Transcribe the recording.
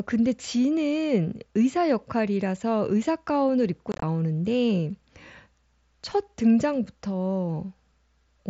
근데 지는 의사 역할이라서 의사 가운을 입고 나오는데 첫 등장부터